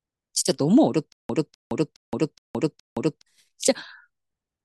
진짜 너무 어렵다. 진짜,